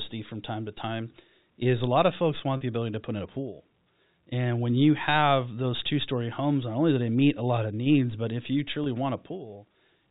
toasty from time to time, is a lot of folks want the ability to put in a pool. And when you have those two story homes, not only do they meet a lot of needs, but if you truly want a pool,